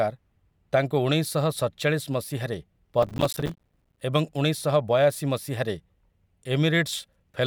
ତାଙ୍କୁ ଉଣେଇଶଶହସତଚାଳିଶ ମସିହାରେ ପଦ୍ମଶ୍ରୀ ଏବଂ ଉଣେଇଶଶହବୟାଶି ମସିହାରେ ଏମିରିଟସ୍